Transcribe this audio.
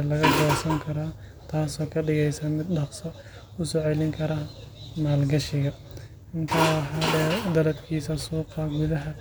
laga goosan karaa, taas oo ka dhigaysa mid dhaqso u soo celin kara maalgashiga. Intaa waxaa dheer, dalabkiisa suuqa gudaha